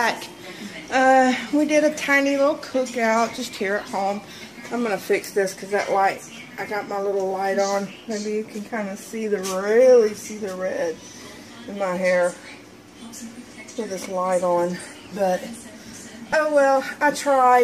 back. Uh, we did a tiny little cookout just here at home. I'm going to fix this because that light, I got my little light on. Maybe you can kind of see the, really see the red in my hair with this light on. But, oh well, I tried